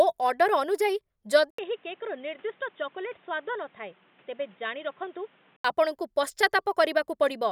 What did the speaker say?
Order ଅନୁଯାୟୀ ଯଦି ଏହି କେକ୍‌ର ନିର୍ଦ୍ଦିଷ୍ଟ ଚକୋଲେଟ୍ ସ୍ୱାଦ ନଥାଏ, ତେବେ ଜାଣିରଖନ୍ତୁ, ଆପଣଙ୍କୁ ପଶ୍ଚାତ୍ତାପ ପରିବାକୁ ପଡ଼ିବ!